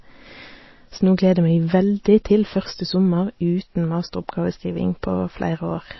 Så nå gleder jeg meg veldig til første sommer uten masteroppgaveskriving på flere år.